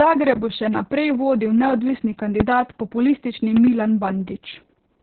Zagreb bo še naprej vodil neodvisni kandidat, populistični Milan Bandić.